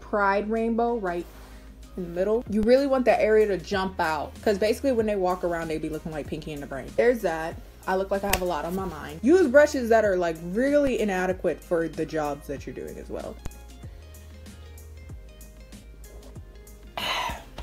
pride rainbow right in the middle. You really want that area to jump out because basically when they walk around, they be looking like Pinky in the Brain. There's that. I look like I have a lot on my mind. Use brushes that are like really inadequate for the jobs that you're doing as well.